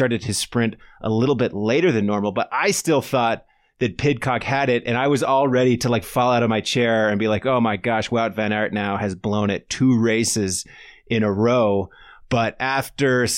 started his sprint a little bit later than normal. But I still thought that Pidcock had it, and I was all ready to like fall out of my chair and be like, "Oh my gosh, Wout Van Aert now has blown it two races in a row." But after